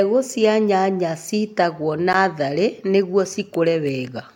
cia nyanya citagwo natharĩ-inĩ nĩgwo cikure wega.